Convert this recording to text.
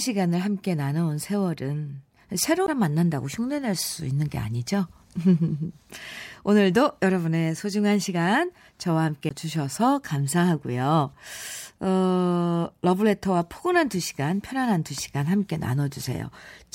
시간을 함께 나눠온 세월은 새로운 사람 만난다고 흉내낼 수 있는 게 아니죠. 오늘도 여러분의 소중한 시간 저와 함께 주셔서 감사하고요. 어, 러브레터와 포근한 2시간, 편안한 2시간 함께 나눠주세요.